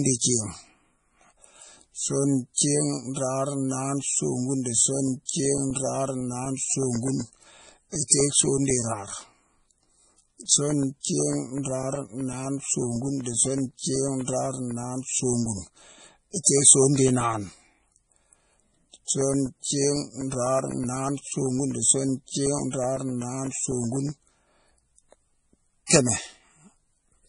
di ithiigh. Sune, nthiigh, nraare, naane, songune, di sune thiigh, nraare, naane, songune, itééghi songune di iraare. Sune, nthiigh, nraare, naane, songune, di sune thiigh, nraare, naane, songune, itééghi songune di inaane. Sune, nthiigh, nraare, naane, songune, di sune thiigh, nraare, naane, songune, kinmin.